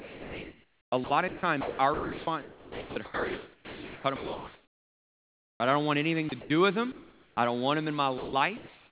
pain. A lot of times, our response to people that hurt us is to cut them off Right? I don't want anything to do with them. I don't want them in my life.